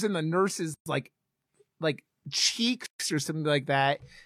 in the nurse's like, like cheeks or something like that,